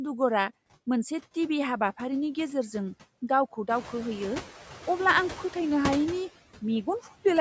जादुगरा मोनसे टि.भि. हाबाफारिनि गेजेरजों गावखौ दावखोहोयो, अब्ला आं फोथायनो हायैनि मेगन हुफ्लेलायदोंमोन!